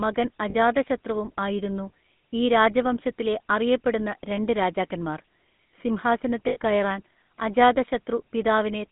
മകൻ അജാതശത്രുവും ആയിരുന്നു ഈ രാജവംശത്തിലെ അറിയപ്പെടുന്ന രണ്ട് രാജാക്കന്മാർ, സിംഹാസനത്തിൽ കയറാൻ അജാതശത്രു പിതാവിനെ